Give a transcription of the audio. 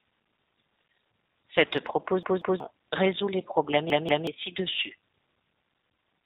Cette proposition résout les problèmes évoqués ci-dessus.